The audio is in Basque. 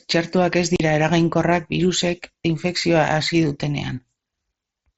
txertoak ez dira eraginkorrak birusek infekzioa hasi dutenean.